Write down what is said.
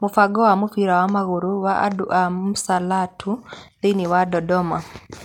Mũbango wa mũbira wa magũrũ wa andũ ana Msalatu thĩinĩ wa Dodoma